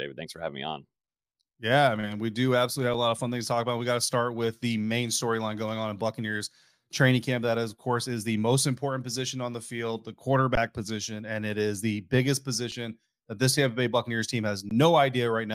David. Thanks for having me on. Yeah, I mean, we do absolutely have a lot of fun things to talk about. We got to start with the main storyline going on in Buccaneers training camp. That, is, of course, is the most important position on the field, the quarterback position, and it is the biggest position that this Tampa Bay Buccaneers team has no idea right now